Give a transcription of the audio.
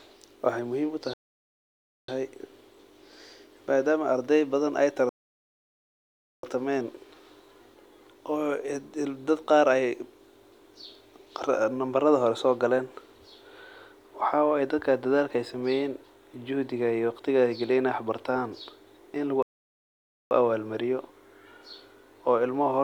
Wexey muhiim utahay madam ey ardey badan tartamen oo dad qar ey nambaraha hore sogalen waxa waye dadka dadaalka ey sameyen juhdiga ey galiyen iney wax bartan ini lugu awal mariyo oo